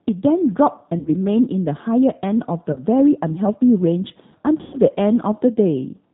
it then dropped and remained in the higher end of the very unhealthy range until the end of the day